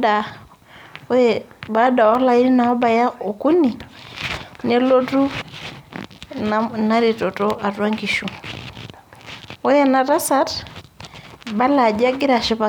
olarin obaya okuni, nelotu ina reteto atua nkishu. Ore enatasat, Ibala ajo egira